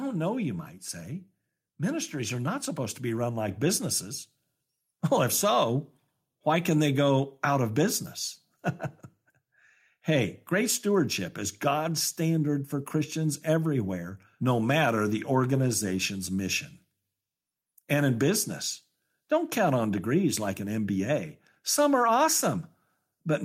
Oh, no, you might say. Ministries are not supposed to be run like businesses. Well, if so, why can they go out of business? hey, great stewardship is God's standard for Christians everywhere, no matter the organization's mission. And in business, don't count on degrees like an MBA. Some are awesome, but